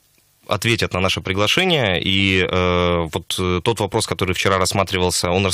ответят на наше приглашение. И э, вот э, тот вопрос, который вчера рассматривался, он